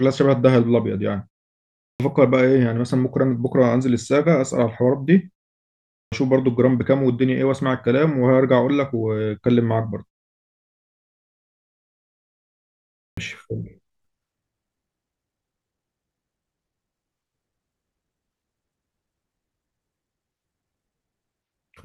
شبه الذهب الابيض يعني بفكر بقى ايه يعني مثلا بكره بكره انزل الساجه اسال على الحوارات دي واشوف برضو الجرام بكام والدنيا ايه واسمع الكلام وهرجع اقول لك واتكلم معاك برضو ماشي فل